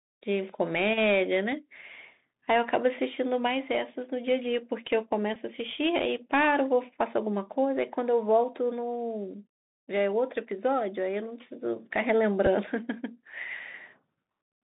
de comédia, né? Aí eu acabo assistindo mais essas no dia a dia, porque eu começo a assistir, aí paro, vou, faço alguma coisa, aí quando eu volto no... já é outro episódio, aí eu não preciso ficar relembrando.